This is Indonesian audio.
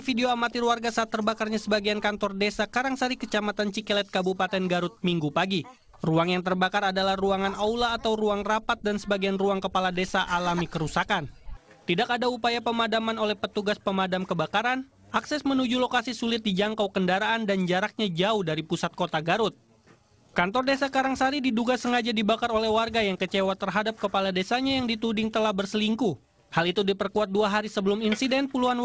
video amatir warga saat terbakarnya sebagian kantor desa Karangsari, Kecamatan Cikelet, Kabupaten Garut, Minggu pagi. Ruang yang terbakar adalah ruangan aula atau ruang rapat dan sebagian ruang kepala desa alami kerusakan. Tidak ada upaya pemadaman oleh petugas pemadam kebakaran, akses menuju lokasi sulit dijangkau kendaraan dan jaraknya jauh dari pusat kota Garut. Kantor desa Karangsari diduga sengaja dibakar oleh warga yang kecewa terhadap kepala desanya yang dituding telah berselingkuh. Hal itu diperkuat dua hari sebelum insiden, puluhan